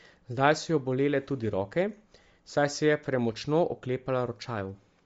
Zdaj so jo bolele tudi roke, saj se je premočno oklepala ročajev.